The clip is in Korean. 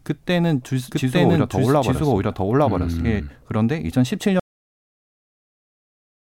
그때는 주, 지수가 오히려 더 올라 버렸습니다. 음. 예, 그런데 2017년도에는